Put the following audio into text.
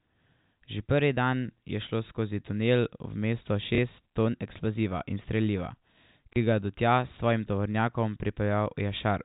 Že prvi dan je šlo skozi tunel v mesto šest ton eksploziva in streliva, ki ga je do tja s svojim tovornjakom pripeljal Jašar.